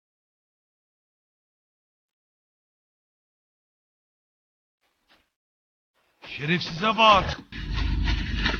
Şerefsize bak.